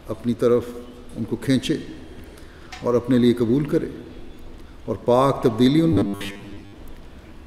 अपनी तरफ उनको खींचे और अपने लिए कबूल करे और पाक तब्दीली उनमें बख्शे